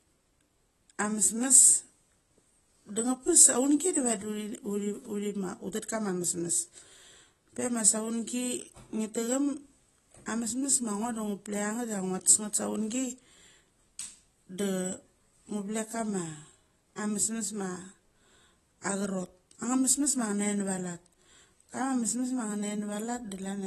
Amesmes dengepes saungi vadi uthi ma utet kam mesmes. Pe ma saungi ngi techam, a mesmes ma ngo de ngu plekcha ngat chia ngua tesh ngat saungi de ngu vlek kama amesmes ma acharot. A nga mesmes marave nera lat de chlan